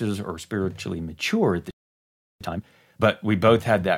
or spiritually mature at the time, but we both had that